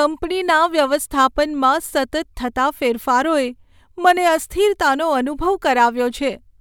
કંપનીના વ્યવસ્થાપનમાં સતત થતા ફેરફારોએ મને અસ્થિરતાનો અનુભવ કરાવ્યો છે.